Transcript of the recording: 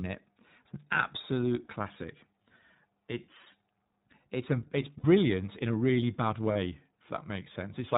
it, it's an absolute classic. It's it's a, it's brilliant in a really bad way if that makes sense. It's